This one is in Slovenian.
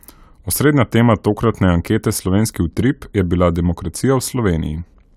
Osrednja tema tokratne ankete Slovenski utrip je bila demokracija v Sloveniji.